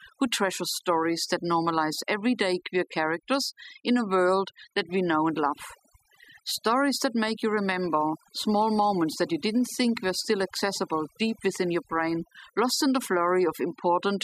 who treasures stories that normalize everyday queer characters in a world that we know and love. Stories that make you remember small moments that you didn't think were still accessible deep within your brain, lost in the flurry of important